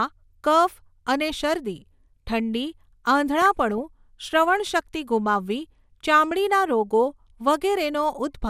કફ, અને શરદી ઠંડી આંધળાપણું શ્રવણશક્તિ ગુમાવવી ચામડીના રોગો વગેરેનો ઉદ્ભવ